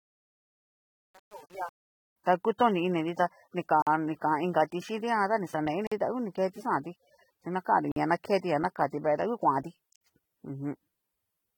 ta na kannri chinti ta kao di'a, ta kutoni initita nikan nikan ingati xhín kitigan ta ni xane initi ta ngu ni keti xantí chí nakannri ña naketi ña nakati vee ta ngu kuanti ujum.